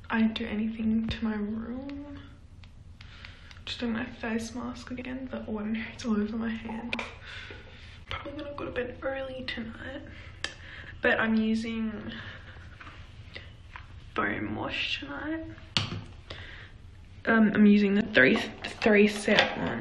I do not do anything to my room. Just doing my face mask again, but ordinary, it's all over my hands. Probably gonna go to bed early tonight but I'm using foam wash tonight. Um, I'm using the three the three set one.